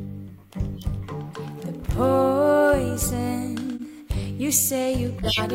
The poison, you say you got